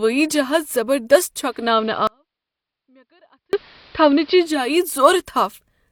ہوٲیی جہاز زبردست چھوكناونہٕ تھونٕچہِ جایہِ زورٕ تھپھ